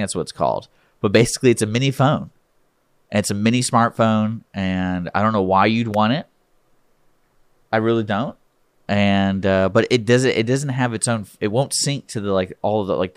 that's what it's called. But basically, it's a mini phone. And it's a mini smartphone, and I don't know why you'd want it. I really don't. And uh, but it doesn't. It doesn't have its own. It won't sync to the like all the like